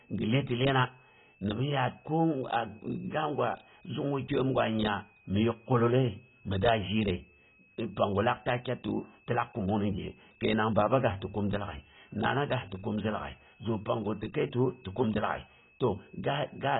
ghi leti lena, nimsi yad ko a ga gwa zung wukyaiyhom gwa nya mi yok kololo ye mi da jiitdai, pangguh ta kyaatiwu ti lak kummung ni ge, kainaang baba gah ti kum di laaghai, nanagah ti kum zi laaghai, zu pangguh ti kai tiwu ti kum dhi laaghai. To ga ga